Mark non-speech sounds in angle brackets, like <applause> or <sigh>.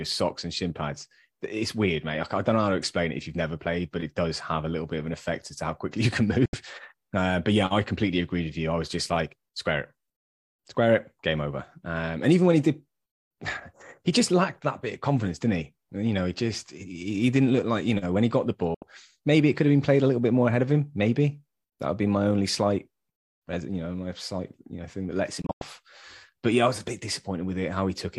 socks and shin pads, it's weird, mate. I, don't know how to explain it if you've never played, but it does have a little bit of an effect as to how quickly <laughs> you can move. Uh, but yeah, I completely agreed with you. I was just like, square it, square it, game over. Um, and even when he did, <sighs> he just lacked that bit of confidence, didn't he? You know, he just he, he didn't look like you know when he got the ball. Maybe it could have been played a little bit more ahead of him. Maybe that would be my only slight you know, my slight, you know, thing that lets him off. But yeah, I was a bit disappointed with it, how he took